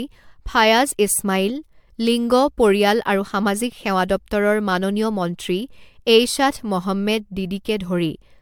ফায়াজ ইছমাইল, লিংগ, পৰিয়াল আৰু সামাজিক সেৱা দপ্তৰৰ মাননীয়া মন্ত্ৰী এইশ্বাথ মহম্মেদ দিদিকে ধৰি